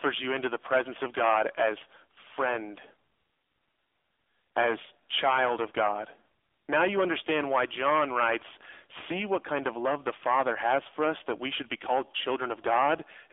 you into the presence of God as friend, as child of God. Now you understand why John writes, See what kind of love the Father has for us that we should be called children of God,